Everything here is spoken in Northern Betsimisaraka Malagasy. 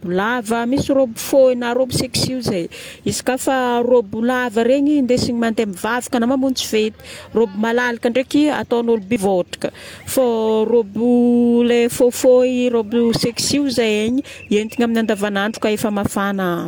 lava, misy rôbo fohy na rôbo sexy hoy zahay. Izy ka fa rôbo lava regny, ndesigna mandeha mivavaka na mamonjy fety. Rôbo malalaka ndraiky, ataon'olo bivondraka. Fô rôbo le fohifohy, rôbo sexy hoy zahay igny, entigna amin'ny andavanandro ka efa mafana